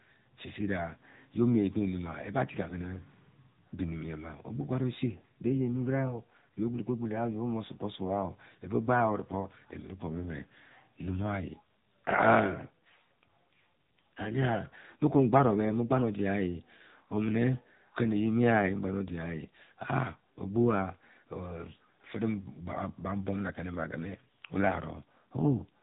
sei sei da ye mien ko numughan e ba tẹ kẹ nẹ imẹ-ma o gba nẹ sei bẹ mẹ brao yẹ ogbolo kpo gbolo ai ye mọ sọ kpo so aio e ba gba were kpo emẹnẹ numughan e, anẹ yan gba nọ dia ọ mẹnẹ kinẹ ye mien ghan e gba nọ dia e ah ogbo ai, o